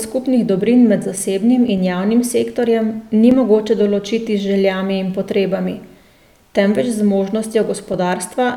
skupnih dobrin med zasebnim in javnim sektorjem, ni mogoče določiti z željami in potrebami, temveč z zmožnostjo gospodarstva